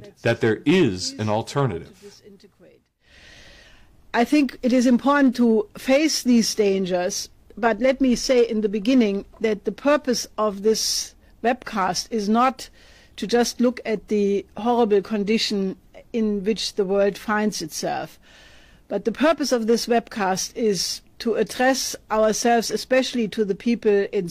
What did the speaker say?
that there is an alternative. I think it is important to face these dangers, but let me say in the beginning that the purpose of this webcast is not to just look at the horrible condition in which the world finds itself. But the purpose of this webcast is to address ourselves, especially to the people in